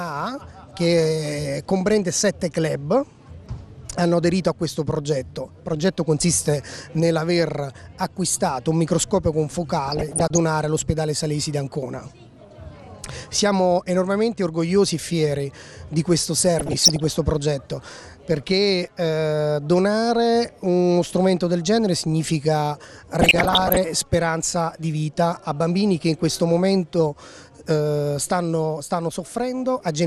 A, che comprende sette club, hanno aderito a questo progetto. Il progetto consiste nell'aver acquistato un microscopio con focale da donare all'ospedale Salesi di Ancona. Siamo enormemente orgogliosi e fieri di questo service, di questo progetto, perché eh, donare uno strumento del genere significa regalare speranza di vita a bambini che in questo momento eh, stanno, stanno, soffrendo, a